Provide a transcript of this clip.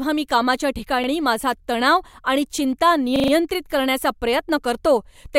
मी कामाच्या ठिकाणी माझा तणाव आणि चिंता नियंत्रित करण्याचा प्रयत्न करतो